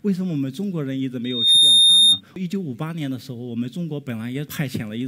为什么我们中国人一直没有去调查呢？一九五八年的时候，我们中国本来也派遣了一